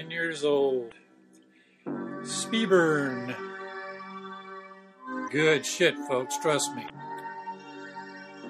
10 years old. Speyburn. good shit, folks, trust me.